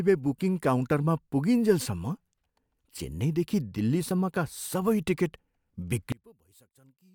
booking काउन्टरमा पुगिन्जेलसम्म चेन्नईदेखि दिल्लीसम्मका सबै टिकट बिक्री पो भइसक्छन् कि